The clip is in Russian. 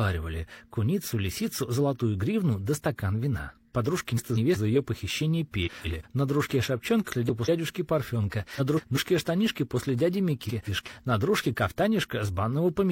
приговаривали куницу, лисицу, золотую гривну да стакан вина. Подружки невесты за ее похищение пели. На дружке Шапченка после дядюшки Парфенка. На дружке Штанишки после дяди Микишки. На дружке Кафтанишка с банного